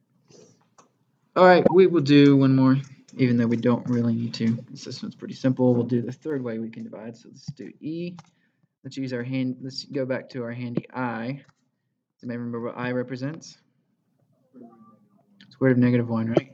All right, we will do one more even though we don't really need to. This one's pretty simple. We'll do the third way we can divide. So let's do E. Let's use our hand. Let's go back to our handy I. Does anybody remember what I represents? Square root of negative 1, right?